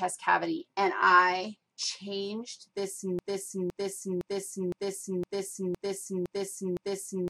chest cavity and I changed this negative